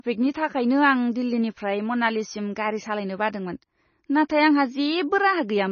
ट्राफिकनि थाखायनो आं दिल्लीनिफ्राय, मनालीसिम गारि सालायनो बादोंमोन, नाथाय आंहा जेबो राहा गैयामोन।